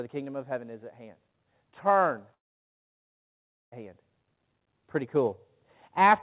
the kingdom of heaven is at hand. Turn, hand. Pretty cool. After